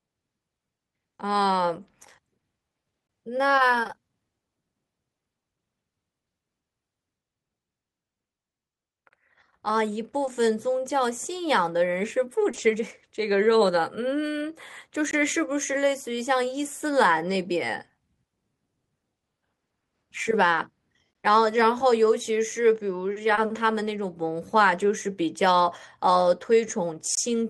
啊？那啊，一部分宗教信仰的人是不吃这这个肉的，嗯，就是是不是类似于像伊斯兰那边？是吧？然后，然后，尤其是比如像他们那种文化，就是比较呃推崇清